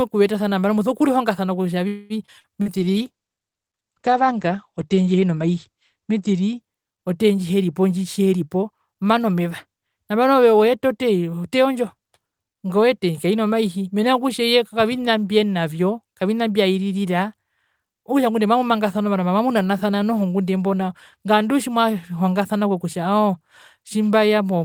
Mamuyekuvetasana nambano muso kurihonga kutja mitiri kavanga otee ndjihina maihi mitiri otee njiheripo ndji tjiheripo manu omeva nambano ove oeta otee, otee oondjo mena rokutja kavina mbyenavyo kavina mbiairirira okutja ngundee mamumangasana omarama mamunanasa mbo ngunde mbo nao ngandu tjimwahongasana kokutja oo tjimbaya